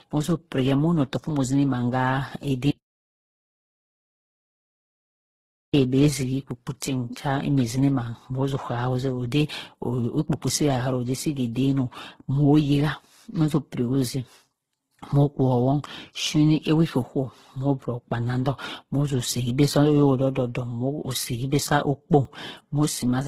mozho piri motor kho mho ziman kha eden bhe zihi kpo kpo tin kha imi zini man mho zho kaha eden ikpo ikpo sabhayaro sidaden mho hiyah mho zo piri mho kworowong oshini eweh oklo kwo mho broh kpangnang ddotik mho so si igbe okyo oddohk ddohk moh osi